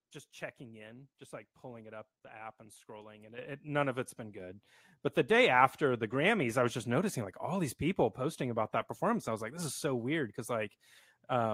just checking in, just like pulling it up the app and scrolling, and it, it, none of it's been good. But the day after the Grammys, I was just noticing like all these people posting about that performance. I was like, this is so weird because like,